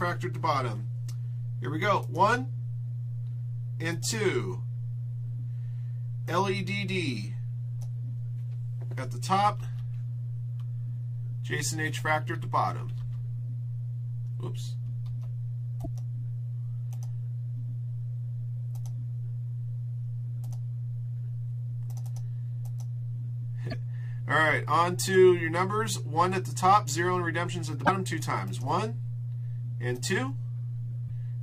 Factor at the bottom. Here we go. One and two. LEDD at the top. Jason H. Factor at the bottom. Oops. All right, on to your numbers. One at the top, zero in redemptions at the bottom, two times. One and two